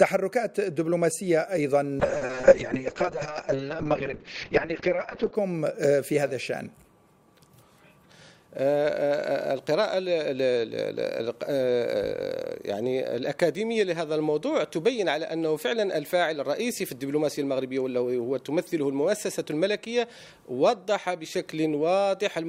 وتحركات دبلوماسية أيضا يعني قادمة أرادها المغرب يعني قراءتكم آه، في هذا الشأن القراءة آه، آه، يعني الأكاديمية لهذا الموضوع تبين على أنه فعلا الفاعل الرئيسي في الدبلوماسية المغربية هو تمثله المؤسسة الملكية وضح بشكل واضح